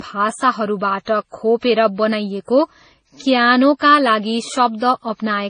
भाषाहरूबाट खोपेर बनाइएको क्यानोका लागि शब्द अपनाएका